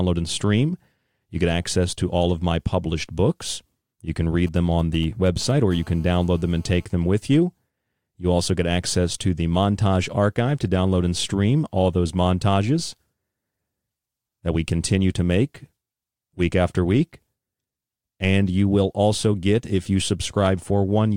download and stream. You get access to all of my published books. You can read them on the website or you can download them and take them with you. You also get access to the montage archive to download and stream all those montages that we continue to make week after week. And you will also get, if you subscribe for one